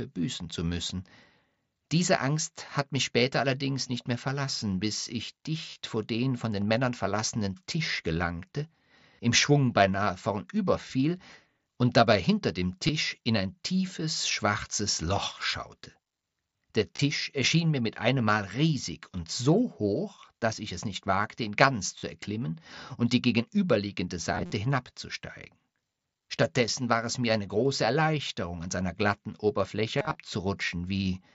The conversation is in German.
büßen zu müssen. Diese Angst hat mich später allerdings nicht mehr verlassen, bis ich dicht vor den von den Männern verlassenen Tisch gelangte, im Schwung beinahe vornüberfiel und dabei hinter dem Tisch in ein tiefes, schwarzes Loch schaute. Der Tisch erschien mir mit einem Mal riesig und so hoch, dass ich es nicht wagte, ihn ganz zu erklimmen und die gegenüberliegende Seite hinabzusteigen. Stattdessen war es mir eine große Erleichterung, an seiner glatten Oberfläche abzurutschen, wie